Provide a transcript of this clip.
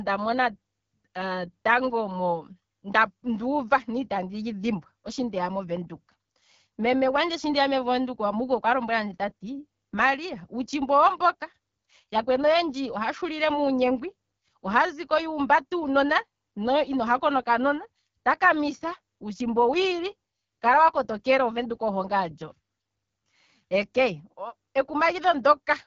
ndamona tango, nda- nduuva na itandi lyi dhimbwa, oshi ndeya movenduka. meme gwandje shi ndeya movenduka okwa lombwelandje tati maria, uutshimba owo mboka, yakweni oyendji ohaya shuulile muunyengwi, ohaya ziko yuumbata uunona nande inaya hako nuunona, takamitha, uutshimba owiili, kala wa kotokela ovenduka oho ngaa ndjo, okay! Ekumagidho ndoka